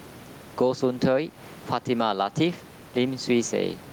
Goh Soon Tioe Fatimah Lateef Lim Swee Say